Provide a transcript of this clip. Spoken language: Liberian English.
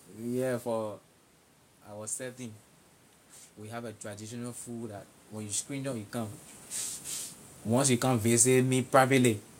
Yeah for our setting we have a traditional food that when you stranger you come once you come visit me privately